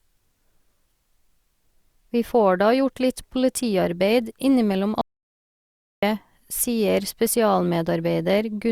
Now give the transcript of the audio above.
- Vi får da gjort litt politiarbeid innimellom sier spesialmedarbeider